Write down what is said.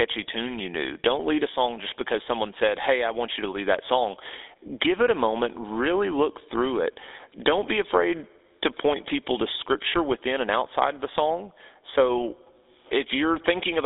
catchy tune you knew. Don't lead a song just because someone said, Hey, I want you to lead that song. Give it a moment, really look through it. Don't be afraid to point people to scripture within and outside of the song. So if you're thinking